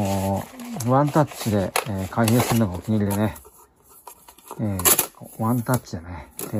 のー、ワンタッチで、えー、開閉するのがお気に入りでね、えー、ワンタッチでね、テー